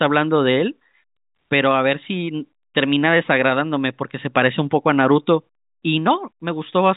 hablando de él pero a ver si termina desagradándome porque se parece un poco a Naruto. Y no, me gustó